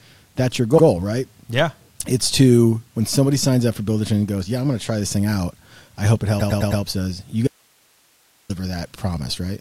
that's your goal, right? Yeah. It's to when somebody signs up for Builder and goes, yeah, I'm going to try this thing out. I hope it helps us. You guys deliver that promise, right?